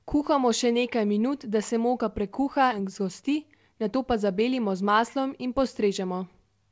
Kuhamo še nekaj minut, da se moka prekuha jabčnk zgosti, nato pa zabelimo z maslom in postrežemo.